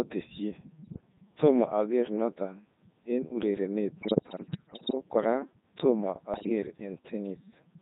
kitesyii : Tomo akeer noton en urerenet noton ako koraa tomo akeer en tenis